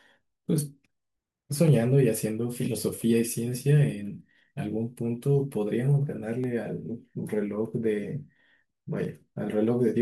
pues soñando y haciendo filosofía y ciencia, en algún punto podríamos ganarle al reloj de, vaya, al reloj de